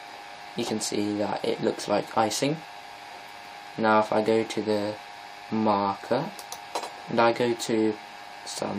you can see that it looks like icing now if I go to the marker and I go to some